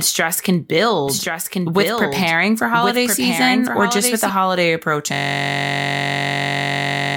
stress can build with preparing for holiday season or just with the holiday approaching.